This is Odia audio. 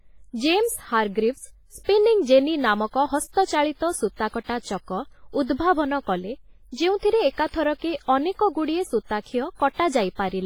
ଜେମସ୍ ହାରଗ୍ରିଭ୍‌ସ୍' ସ୍ପିନିଂ ଜେନି ନାମକ ହସ୍ତଚାଳିତ ସୂତାକଟା ଚକ ଉଦ୍ଭାବନ କଲେ ଯେଉଁଥିରେ ଏକାଥରକେ ଅନେକଗୁଡ଼ିଏ ସୂତାଖିଅ କଟାଯାଇପାରିଲା